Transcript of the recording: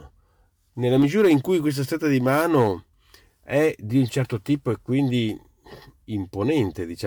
nella misura in cui questa stretta di mano è di un certo tipo e quindi imponente, diciamo